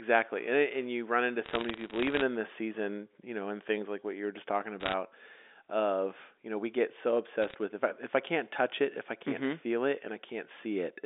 Exactly. And, and you run into so many people, even in this season, you know, and things like what you were just talking about of, you know, we get so obsessed with if I, if I can't touch it, if I can't mm-hmm. feel it and I can't see it,